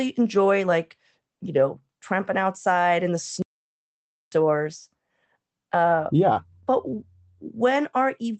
enjoy, like, you know, tramping outside in the snow, outdoors. Uh, yeah. But when are